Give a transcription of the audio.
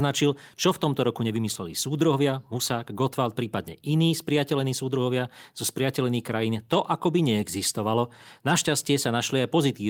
naznačil, čo v tomto roku nevymysleli súdrohovia, Husák, Gottwald, prípadne iní spriatelení súdrohovia zo spriatelených krajín, to akoby neexistovalo. Našťastie sa našli aj pozitívne